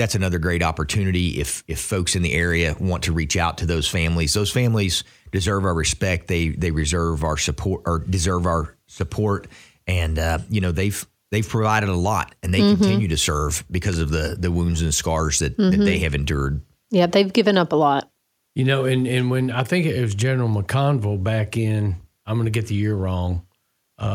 that's another great opportunity if if folks in the area want to reach out to those families. Those families deserve our respect. They they reserve our support or deserve our support. And uh, you know they've they've provided a lot and they mm-hmm. continue to serve because of the the wounds and scars that, mm-hmm. that they mm-hmm. have endured. Yeah, they've given up a lot. You know, and and when I think it was General McConville back in, I'm going to get the year wrong,